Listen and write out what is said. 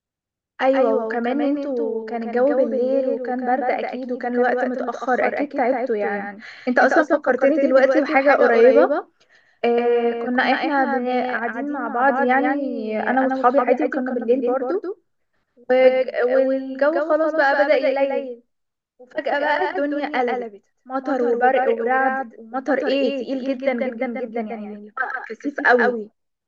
ايوه وكمان انتوا كان الجو بالليل وكان برد اكيد وكان الوقت متأخر اكيد تعبتوا يعني انت اصلا فكرتني دلوقتي بحاجة قريبة آه كنا احنا بن- قاعدين مع بعض يعني انا واصحابي عادي وكنا بالليل برضو وج- والجو خلاص بقى بدأ يليل وفجأة بقى الدنيا قلبت مطر وبرق ورعد ومطر ايه تقيل جدا جدا جدا يعني اللي هو كثيف قوي